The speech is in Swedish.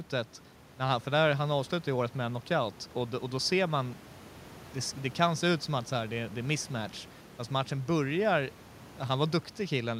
när han, för där han avslutar ju året med en knockout, och, då, och då ser man, det, det, kan se ut som att så här, det, det är mismatch, fast matchen börjar han var duktig killen